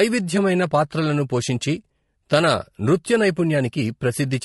వైవిధ్యమైన పాత్రలను పోషించి, తన నృత్య నైపుణ్యానికి ప్రసిద్ధి